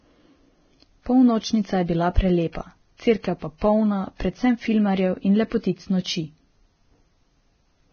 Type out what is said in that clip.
Polnočnica je bila prelepa, cerkev pa polna, predvsem filmarjev in lepotic noči.